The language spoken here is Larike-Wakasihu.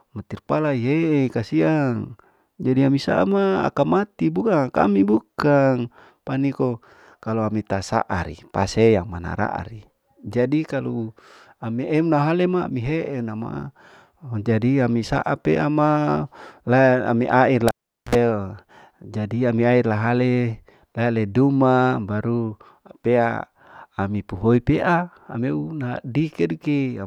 matir palae kasiang, jadi ami saama aka mati buang, kami bukang paniko kalu ami tasaari pasei amana raari, jadi kalu ami emnahale ma ami ehe nama, jadi ami saa pea ma la amir aelahaleo, jadi ami aer lahale hale duma, baru pea ami puhoi pea ameu na dipeduke